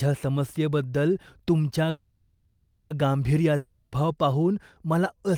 समस्येबद्दल तुमच्या गांभीर्याचा अभाव पाहून मला